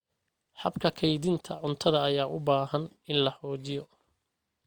Habka kaydinta cuntada ayaa u baahan in la xoojiyo.